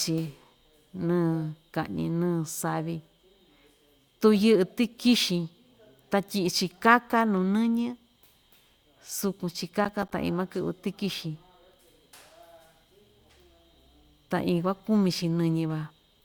nɨɨ kaꞌñi nɨɨ savi tu yɨꞌɨ tɨkixin ta tyiꞌi‑chi kaka nuu nɨñɨ sukun‑chi kaka ta in makɨꞌvi tɨkɨxɨn ta in kuakumi‑chi nɨñɨ van